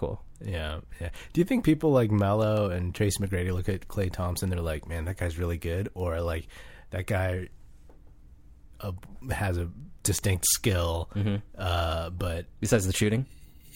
cool. Yeah, yeah. Do you think people like Melo and Tracy McGrady look at Klay Thompson? They're like, man, that guy's really good, or like that guy uh, has a distinct skill, mm-hmm. uh, but besides the shooting,